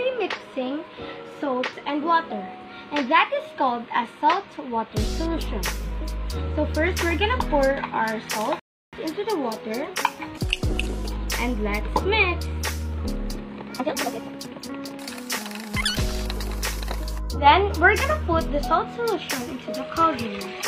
be mixing salt and water, and that is called a salt-water solution. So first, we're going to pour our salt into the water, and let's mix. Then we're gonna put the salt solution into the cauldron